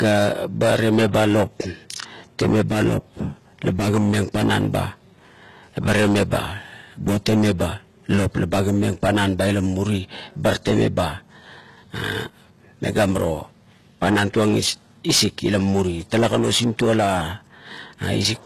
ga ba temeba lop, temeba lop la ba agigameng panan ba, eba temeba, buat temeba lop laba ogigameng panam be ila muri, bar temeba, ha, megiamaro, panan tuang isik ila muri, tulakan nosiktuala a, isik